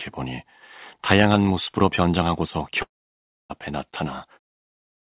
생각해보니 다양한 모습으로 변장하고서 앞에 나타나